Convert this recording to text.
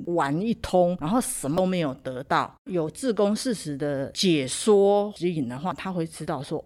玩一通，然后什么都没有得到；有志工适时的解说指引的话，他会知道说